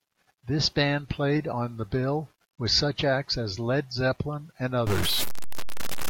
This band played on the bill with such acts as Led Zeppelin and others.